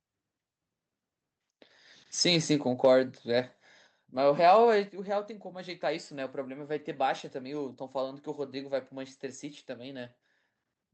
Sim, sim, concordo. É. Mas o Real, é- o Real tem como ajeitar isso, né? O problema vai ter baixa também. Estão falando que o Rodrigo vai pro Manchester City também, né?